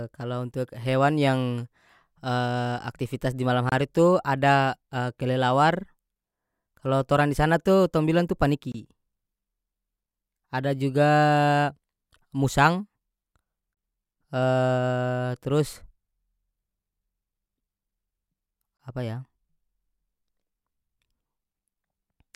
kalo untuk hewan yang aktifitas di malam hari itu ada kelelawar kalo torang di sana tu tong bilang tu paniki ada juga musang trus apa yah